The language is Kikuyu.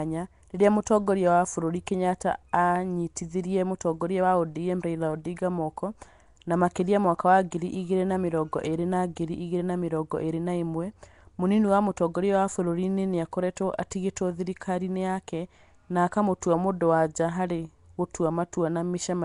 inyanya, rĩrĩa Mũtongoria wa bũrũri Kenyatta aanyitithirie mũtongoria wa ODM Raila Odinga moko, na makĩria mwaka wa ngiri igiri na mĩrongo ĩrĩ na ngiri igĩri na mĩrongo ĩri na ĩmwe, mũnini wa mũtongoria wa bũrũri nĩ akoretwo atigĩtwo thirikari-inĩ yake, na akamũtua mũndũ wa nja harĩ gũtua matua na mĩcemanio